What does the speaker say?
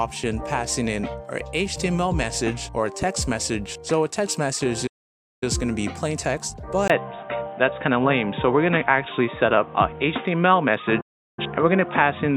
option passing in our HTML message or a text message. So a text message is gonna be plain text, but that's kind of lame. So we're gonna actually set up a HTML message and we're gonna pass in the function get